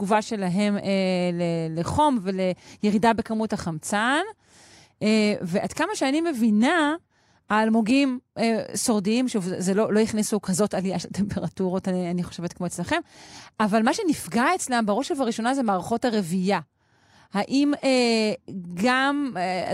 שלהם לחום ולירידה בכמות החמצן. ועד כמה שאני מבינה, האלמוגים אה, שורדים, שוב, זה לא, לא הכניסו כזאת עלייה של טמפרטורות, אני, אני חושבת, כמו אצלכם, אבל מה שנפגע אצלם בראש ובראשונה זה מערכות הרבייה. האם אה, גם, אה,